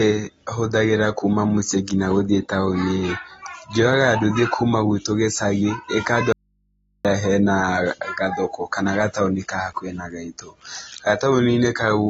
hũthagĩra kuuma mũciĩ nginya gũthiĩ taũni ĩĩ, njoyaga nduthi kuuma gwitũ gĩcagi, ĩkandwara harĩa hena gathoko kana gataũni ka hakuhĩ na gaitũ. Gataũni-inĩ kau